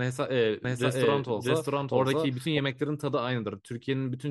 hesa- e, restoran olsa Oradaki bütün yemeklerin tadı aynıdır. Türkiye'nin bütün